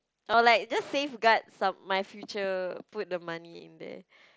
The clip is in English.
or like just safeguard some my future put the money in there